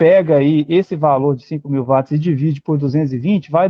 pega aí esse valor de cinco mil watts e divide por 220, vai